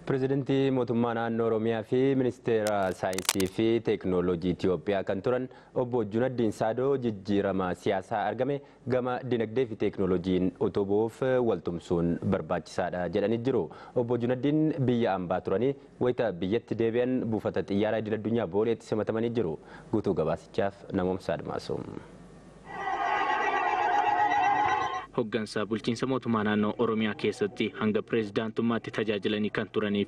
Pireezidantii mootummaa naannoo Oromiyaa fi ministeera saayinsii fi teeknooloojii Itoophiyaa kan turan obbo Junaddiin Saadoo jijjiirama siyaasaa argame gama dinagdee fi teeknooloojiin utuu bu'uuf waltumsuun barbaachisaadha jedhanii jiru. Obbo Junaddiin biyya Ambaa turanii wayita biyyatti deebi'an buufata xiyyaaraa idil addunyaa booleetti simatamanii jiru. Guutuu gabaasichaaf namoomsa admaasuun. Hoggansa bulchiinsa mootummaa naannoo Oromiyaa keessatti hanga pireezidaantummaatti tajaajilanii kan turanii